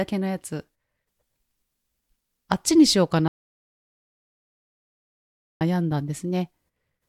けのやつ。あっちにしようかな悩んだんですね。